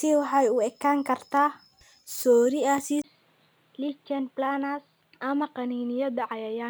waxay u ekaan kartaa psoriasis, lichen planus, ama qaniinyada cayayaanka.